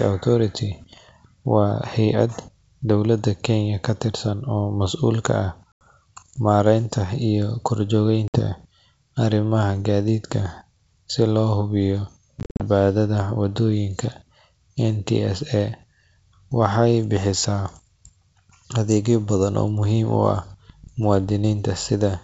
Authority waa hay’ad dowladda Kenya ka tirsan oo mas’uul ka ah maareynta iyo korjoogteynta arrimaha gaadiidka si loo hubiyo badbaadada waddooyinka. NTSA waxay bixisaa adeegyo badan oo muhiim u ah muwaadiniinta sida